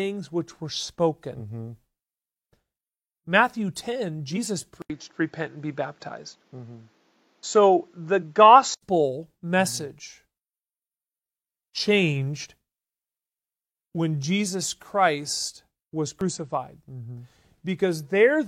things which were spoken. Mm-hmm. Matthew 10, Jesus preached, repent and be baptized. Mm-hmm. So the gospel mm-hmm. message changed when Jesus Christ was crucified mm-hmm. because there